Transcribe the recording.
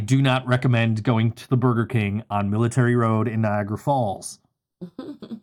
do not recommend going to the Burger King on Military Road in Niagara Falls.